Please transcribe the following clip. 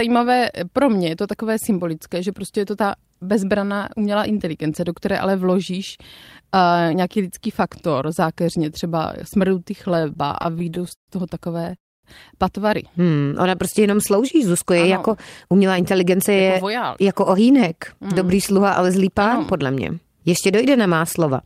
zajímavé, eh, pro mě je to takové symbolické, že prostě je to ta bezbraná umělá inteligence, do které ale vložíš uh, nějaký lidský faktor, zákeřně třeba smrdutý chleba a výjdou z toho takové patvary. Hmm, ona prostě jenom slouží, Zuzko, je ano. jako umělá inteligence jako je jako, voják. jako ohýnek, hmm. dobrý sluha, ale zlý pán, ano. podle mě. Ještě dojde na má slova.